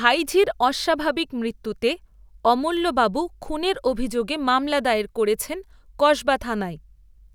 ভাইঝির অস্বাভাবিক মৃত্যুতে অমূল্যবাবু খুনের অভিযোগে মামলা দায়ের করেছেন কসবা থানায়